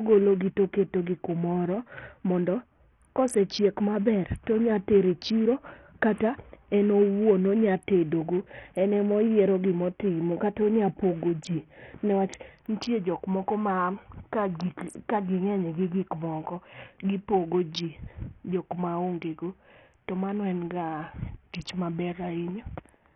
togolo gi toketo gi kumoro mondo kosechiek maber tonya tero chiro kata en owuon onya tedo go. Enemo yiero gimotimo kata onya pogo jii nikech ntie jok moko ma ka gig ging'eny gi gik moko gipogo jii joka ma onge go to mano en ga tich maber ahinya.